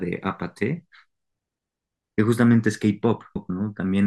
de Apathy, que justamente es K-pop, pop, ¿no? También,